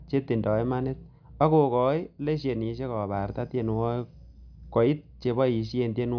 chetindoi imanit ak kokoitoi lesenisiek kobarta tienwogik koit cheboishen